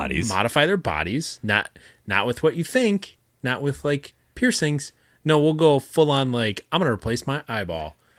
bodies modify their bodies not not with what you think not with like piercings no we'll go full on like i'm gonna replace my eyeball